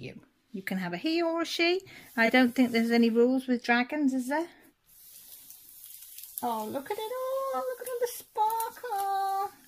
you. You can have a he or a she. I don't think there's any rules with dragons, is there? Oh, look at it all. Look at all the spots